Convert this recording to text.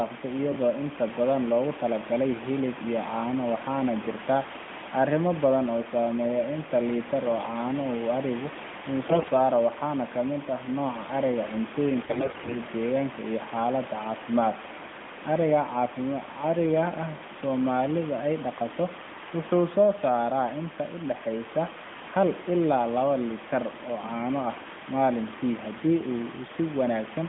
dhaqdo iyadoo inta badan loogu talagalay hilib iyo caano waxaana jirta arimo badan oo saameeya inta liter ee caano ah uu arigu soo saaro waxaana ka mid ah nooca ariga, cuntooyinka la siiyo, deegaanka, iyo xaaladda caafimaad ariga caadiga ah ee soomaalida ay dhaqato wuxuu soo saaraa inta u dhexeysa hal ilaa laba liter oo caano ah maalintii haddii uu si wanaagsan